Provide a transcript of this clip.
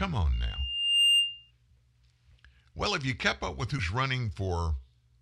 Come on now. Well, if you kept up with who's running for